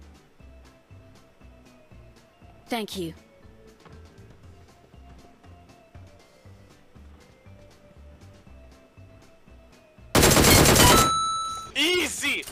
thank you easy